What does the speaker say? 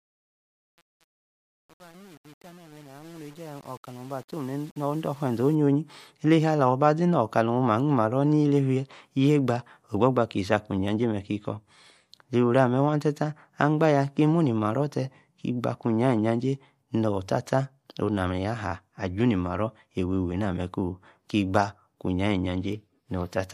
animebe, Ogbaa haa ni yaji ettaa Horm tha iname la-ane ejei jame Ohalor oag tism kali marrar no-ufuze kalimarros, ner daa nu no mai neem Morror yaa, oro-maa waia tia tia, abanya yaa ki munimatra tie, kowna ija-ija, ki muni-marror tie-ki baar kwaa e isá